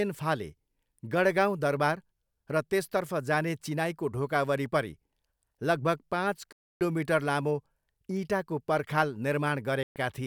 सुनेनफाले गढगाउँ दरबार र त्यसतर्फ जाने चिनाईको ढोका वरिपरि लगभग पाँच किलोमिटर लामो इँटाको पर्खाल निर्माण गरेका